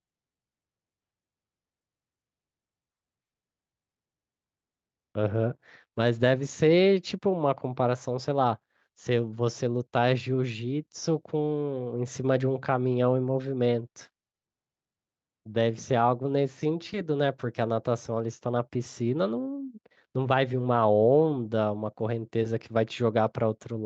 Aham. Mas deve ser tipo uma comparação, sei lá, se você lutar jiu-jitsu com em cima de um caminhão em movimento. Deve ser algo nesse sentido, né? Porque a natação ali está na piscina, não, não vai vir uma onda, uma correnteza que vai te jogar para outro